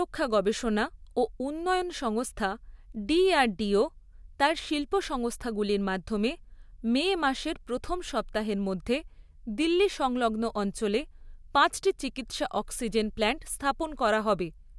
গবেষণা ও উন্নয়ন সংস্থা ডিআর়ডিও, তার শিল্প সংস্থাগুলির মাধ্যমে মে মাসের প্রথম সপ্তাহের মধ্যে দিল্লি সংলগ্ন অঞ্চলে পাঁচটি চিকিৎসা অক্সিজেন প্ল্যান্ট স্থাপন করা হবে।